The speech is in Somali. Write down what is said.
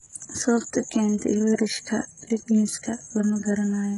Sababta keenta ilweyrishka ligniska lama garanayo.